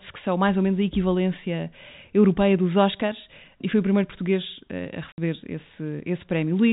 que são mais ou menos a equivalência europeia dos Oscars e foi o primeiro português eh, a receber esse, esse prémio. Luís,